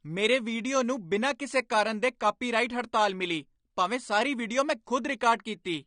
ਮੇਰੇ ਵੀਡੀਓ ਨੂੰ ਬਿਨਾਂ ਕਿਸੇ ਕਾਰਨ ਦੇ ਕਾਪੀਰਾਈਟ ਹੜਤਾਲ ਮਿਲੀ। ਭਾਵੇਂ ਸਾਰੀ ਵੀਡੀਓ ਮੈਂ ਖ਼ੁਦ ਰਿਕਾਰਡ ਕੀਤੀ।